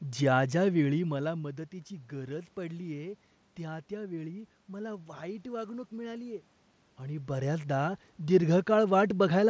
ज्या ज्या वेळी मला मदतीची गरज पडलीये त्या त्या वेळी मला वाईट वागणूक मिळालीये आणि बऱ्याचदा दीर्घकाळ वाट बघायला